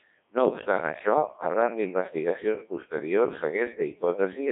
No obstant això, arran d'investigacions posteriors aquesta hipòtesi